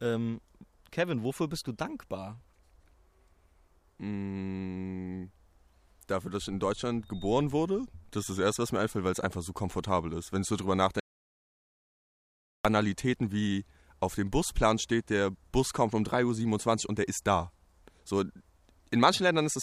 Ähm, Kevin, wofür bist du dankbar? Mmh, dafür, dass ich in Deutschland geboren wurde, das ist das Erste, was mir einfällt, weil es einfach so komfortabel ist. Wenn ich so drüber nachdenke, Banalitäten wie auf dem Busplan steht, der Bus kommt um 3.27 Uhr und der ist da. So, in manchen Ländern ist das